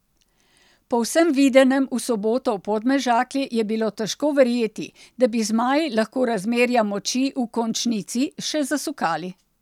Po vsem videnem v soboto v Podmežakli je bilo težko verjeti, da bi zmaji lahko razmerja moči v končnici še zasukali.